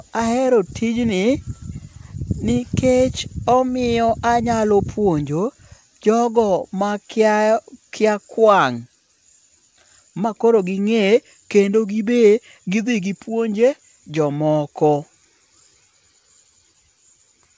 ahero tijni nikech omiyo anyalo puonjo jogo makia makia kwang' makoro ging'e kendo gibe gidhi gipuonje jomoko.